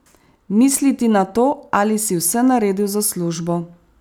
Misliti na to, ali si vse naredil za službo?